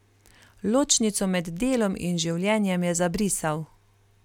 Ločnico med delom in življenjem je zabrisal.